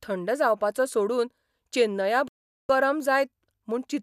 थंड जावपाचो सोडून चेन्नया गरम जायत म्हूण